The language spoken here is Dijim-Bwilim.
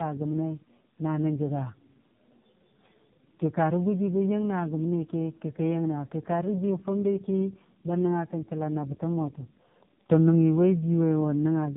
gəməneii na nən jəga, kə karə gujii bən yəngna gəməni ki kən yəngnatən, kə karə gujii fʊmbi ki kən nəngngatən chəllan a bətəm mo, tə mʊngngi wai jii waiwe, nəngnga